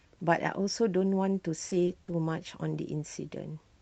but I also don't want to say too much on the incident